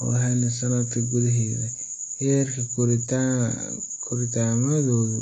laakiin sannad gudaheed, heerka koriimadoodu